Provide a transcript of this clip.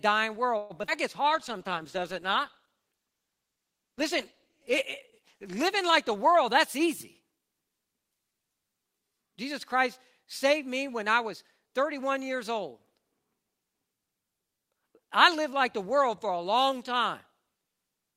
dying world. But that gets hard sometimes, does it not? Listen, it, it, living like the world, that's easy. Jesus Christ saved me when I was 31 years old. I lived like the world for a long time.